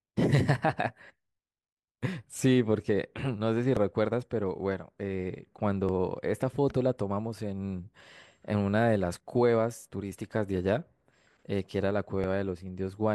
Sí, porque no sé si recuerdas, pero bueno, eh, cuando esta foto la tomamos en, en una de las cuevas turísticas de allá, eh, que era la cueva de los indios guane,